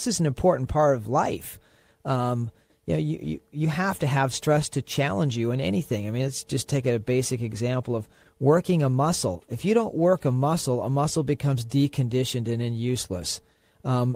is an important part of life. Um, you know, you, you, you have to have stress to challenge you in anything. I mean, let's just take a basic example of working a muscle. If you don't work a muscle, a muscle becomes deconditioned and then useless. Um,